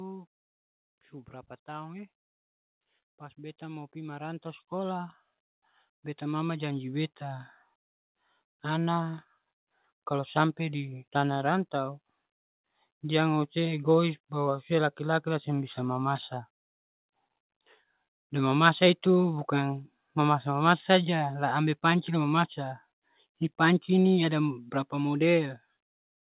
su brapa taong e, pas beta mo pi marantau skolah, beta mama janji beta, "ana, kalo sampe di tanah rantau, jang ose egois bahwa se laki-laki la seng bisa mamasa." Deng mamasa itu bukang mamasa-mamasa saja la ambe panci la mamasa. Ini panci ni ada brapa model.